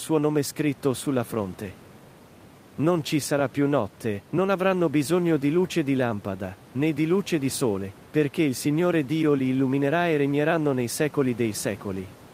suo nome scritto sulla fronte. Non ci sarà più notte, non avranno bisogno di luce di lampada, né di luce di sole, perché il Signore Dio li illuminerà e regneranno nei secoli dei secoli.